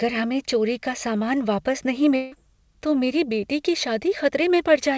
अगर हमें चोरी का सामान वापस नहीं मिला तो मेरी बेटी की शादी खतरे में पड़